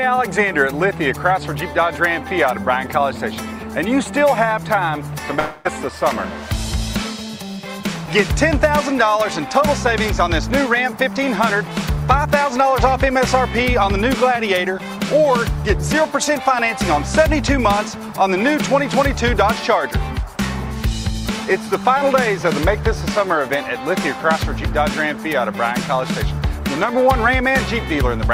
Alexander at Lithia, Chrysler Jeep Dodge Ram Fiat at Bryan College Station. And you still have time to make this the summer. Get $10,000 in total savings on this new Ram 1500, $5,000 off MSRP on the new Gladiator, or get 0% financing on 72 months on the new 2022 Dodge Charger. It's the final days of the Make This a Summer event at Lithia Chrysler Jeep Dodge Ram Fiat at Bryan College Station, the number one Ram and Jeep dealer in the